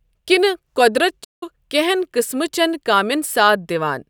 کِنہٕ قۄدرَت کینٛہَن قٕسمہٕ چٮ۪ن کامٮ۪ن ساتھ دِوان؟